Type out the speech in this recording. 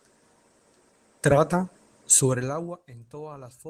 Trata sobre el agua en todas las